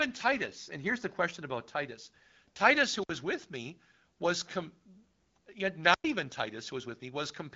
even Titus, and here's the question about Titus Titus, who was with me, was com- yet not even Titus, who was with me, was compelled